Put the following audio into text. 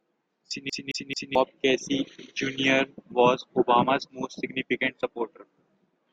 Senator Bob Casey, Junior was Obama's most significant supporter.